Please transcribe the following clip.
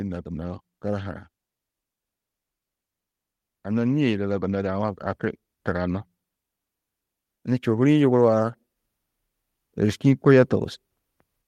na gunnoó, karaha, anna nîe yidada gunnodi aũ haki tuganú. Nû čôhuri-ĩ yuguruwo, êriski-ĩ kuyo togus,